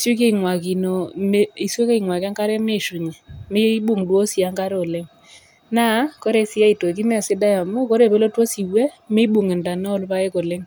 nesioki ainguaki enkare meishunye, meibung sii enkare elong naa oresi aitoki mesidai amau ore pelotu osiuo meibung ntona orpaek oleng.